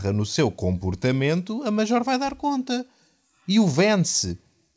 no seu comportamento, a Major vai dar conta. E o vence,